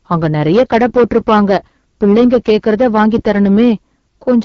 அங்க நெறைய கடை போட்டிருப்பாங்க, பிள்ளைங்க கேக்கறத வாங்கித்தரணுமே. கொஞ்சம்